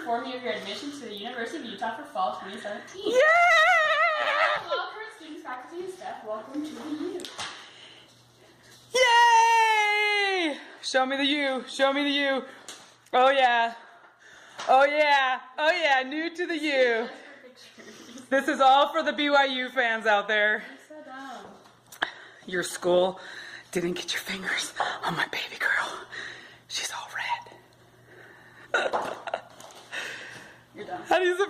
inform you of your admission to the University of Utah for fall 2017. Yay! students, faculty, and staff. Welcome to the U. Yay! Show me the U. Show me the U. Oh yeah. Oh yeah. Oh yeah. New to the U. This is all for the BYU fans out there your school didn't get your fingers on my baby girl. She's all red. You're done. How does it